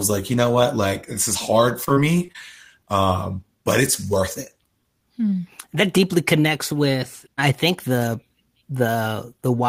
was like, you know what? Like, this is hard for me, um, but it's worth it. Hmm. That deeply connects with, I think, the the the